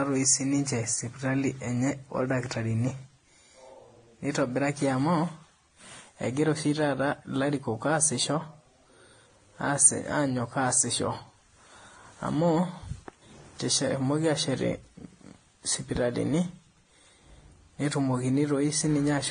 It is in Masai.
sininche sipitali enye oldakitarii nitobiraki amu egira oshi taata ilarikok anyone asishoree amu ehomoki ashet sipitali netumokini doi sininye